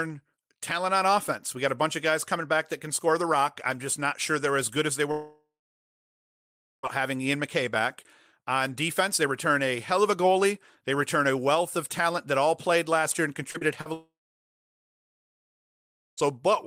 talent on offense. We got a bunch of guys coming back that can score the rock. I'm just not sure they're as good as they were having Ian MacKay back. On defense, they return a hell of a goalie. They return a wealth of talent that all played last year and contributed heavily also. But